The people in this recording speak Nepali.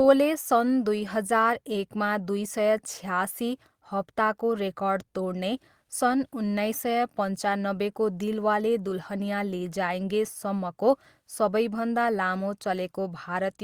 सोले सन् दुई हजार एकमा दुई सय छ्यासी हप्ताको रेकर्ड तोड्ने सन् उन्नाइस सय पन्चानब्बेको दिलवाले दुल्हनिया ले जायेंगे सम्मको सबैभन्दा लामो चलेको भारतीय